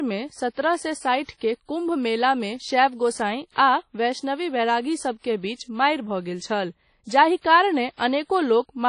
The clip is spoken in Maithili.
सत्रह सए साठि के कुम्भ मेलामे शैव गोसाईं आ वैष्णवी बैरागीसभ के बीच मारि भऽ गेल छल, जाहि कारणेँ अनेको लोक